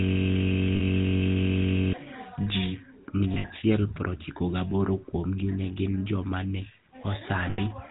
200 ji 198 kuomgi ne gin joma ne osandi